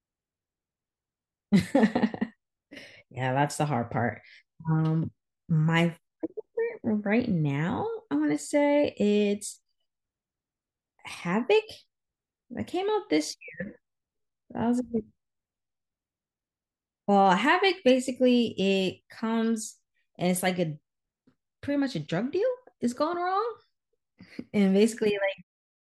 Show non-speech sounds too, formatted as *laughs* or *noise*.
*laughs* Yeah, that's the hard part. Um, my favorite right now, I want to say it's Havoc that came out this year. That was a good- well, Havoc basically it comes and it's like a pretty much a drug deal is going wrong. and basically like the